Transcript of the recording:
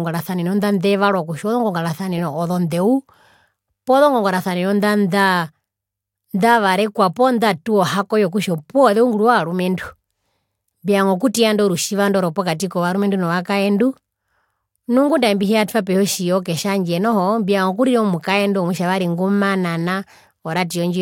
ozongongorasaneno nda ndevarwa kutja ozongongoraseno ozondeu poo ozongongorasaneno inda ndaa ndavarekwa poo ndatuwa ohako yokutja opuwo zeungurwa ovarumendu mbivanga okuteya indo rutjiva ndo ropokati kovarumendu novakaendu nu ngunda ambihiyatwapehi otjiyoke tjandje noho mbivanga okurira omukaendu omutjavari ngumanana oradio ndji